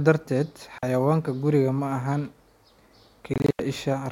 darteed, xayawaanka gurigu maaha kaliya isha